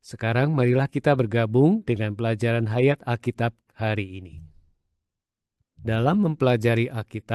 Sekarang marilah kita bergabung dengan pelajaran hayat Alkitab hari ini. Dalam mempelajari Alkitab,